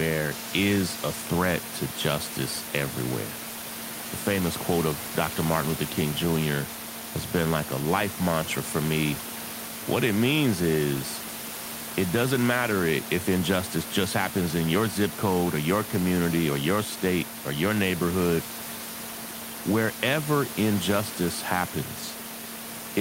is a threat to justice everywhere. The famous quote of Dr. Martin Luther King Jr. has been like a life mantra for me. What it means is it doesn't matter if injustice just happens in your zip code or your community or your state or your neighborhood. Wherever injustice happens,